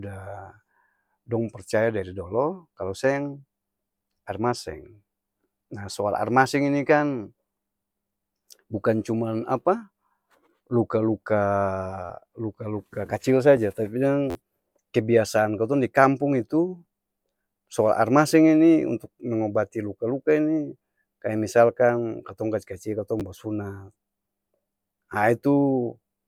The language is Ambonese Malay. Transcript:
suda dong percaya dari dolo, kalo seng, aer maseng, naa soal aer maseng ini kan bukan cuman apa? Luka-luka luka-luka-kacil saja tapi jang, kebiasaan kotong di kampung itu, soal aer maseng ini untuk mengobati luka-luka ini, kaya misalkan katong kacil-kacil katong basunat, haa itu.